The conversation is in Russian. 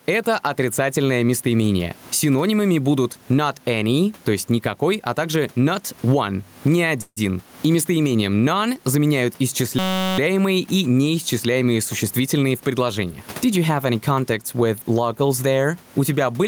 Это отрицательное местоимение. Синонимами будут not any, то есть никакой, а также not one, не один. И местоимением none заменяют исчисляемые и неисчисляемые существительные в предложениях. Did you have any contacts with locals there? У тебя были